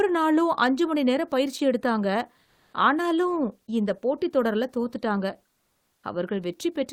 நாளும் அஞ்சு மணி நேரம் பயிற்சி எடுத்தாங்க. ஆனாலும், இந்தப் போட்டித் தொடருல தோத்துட்டாங்க. அவர்கள் வெற்றி